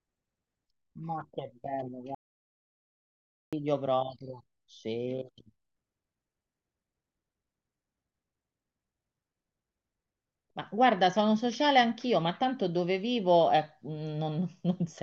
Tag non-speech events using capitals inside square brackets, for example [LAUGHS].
ma che bello, invidio proprio. Sì. Ma guarda, sono sociale anch'io, ma tanto dove vivo eh, non, [LAUGHS] non